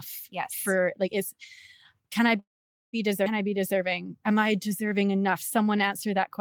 Yes. For like is can I be deserving? Can I be deserving? Am I deserving enough? Someone answer that